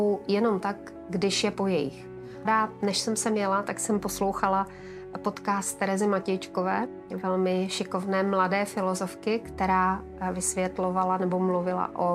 jenom tak, když je po jejich. Rád, než jsem se měla, tak jsem poslouchala podcast Terezy Matějčkové, velmi šikovné mladé filozofky, která eh, vysvětlovala nebo mluvila o